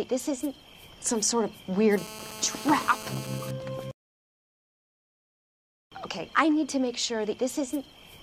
that this isn't some sort of weird trap. Okay, I need to make sure that this isn't